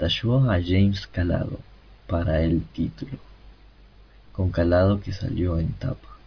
Batalló a James Calado para el título, con Calado que salió en tapa.